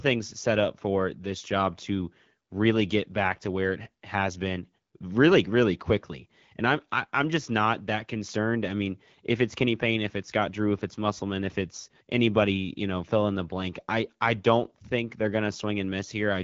things set up for this job to really get back to where it has been really really quickly and i'm I, am just not that concerned i mean if it's kenny payne if it's scott drew if it's musselman if it's anybody you know fill in the blank i i don't think they're going to swing and miss here i